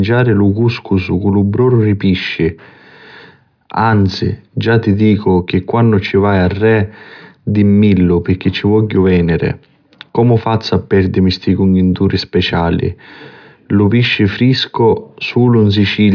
manciari lu cuscusu cu lu broru di pisci. Anzi già ti dicu chi quannu ci vai arrè dimmillu pirchì iu ci vogghiu veniri, comu fazzu a perdimi sti cugninturi speciali. Lu pisci friscu sulu 'n Sicilia